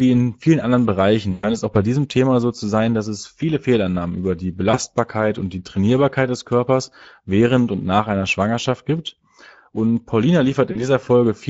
wie in vielen anderen Bereichen scheint es auch bei diesem Thema so zu sein, dass es viele Fehlannahmen über die Belastbarkeit und die Trainierbarkeit des Körpers während und nach einer Schwangerschaft gibt. Und Paulina liefert dieser Folge